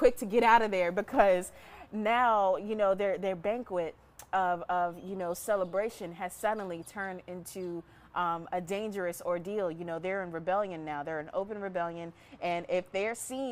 quick to get out of there because now you know their their banquet of of you know celebration has suddenly turned into um, a dangerous ordeal. You know, they're in rebellion now. They're in open rebellion. And if they're seen